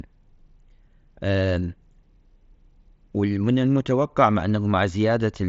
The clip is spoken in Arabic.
ومن المتوقع مع أنه مع زيادة